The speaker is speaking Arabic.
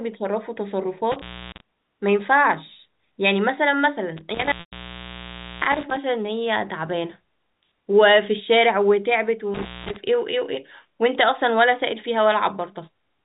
بيتصرفوا تصرفات ما ينفعش يعني مثلا مثلا مثلا ان هي تعبانه وفي الشارع وتعبت ومش ايه وايه وايه وانت اصلا ولا سائل فيها ولا عبرتها